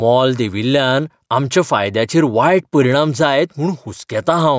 मोल देंविल्ल्यान आमच्या फायद्याचेर वायट परिणाम जायत म्हूण हुसकेतां हाव.